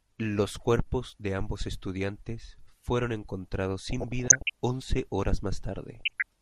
Los cuerpos de ambos estudiantes fueron encontrados sin vida once horas más tarde.